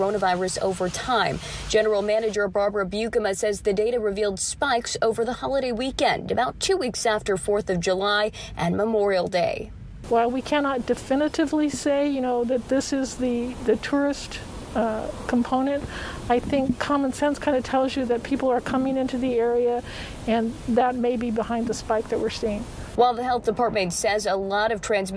coronavirus over time. General Manager Barbara Sarah Buikema says the data revealed spikes over the holiday weekend, about two weeks after 4th of July and Memorial Day. While we cannot definitively say, you know, that this is the, the tourist uh, component, I think common sense kind of tells you that people are coming into the area and that may be behind the spike that we're seeing. While the health department says a lot of transmissions